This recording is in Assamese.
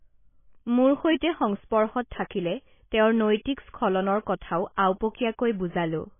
মোৰ সৈতে সংস্পৰ্শত থাকিলে তেঁওৰ নৈতিক স্খলনৰ কথাও আওঁপকীয়াকৈ বুজালো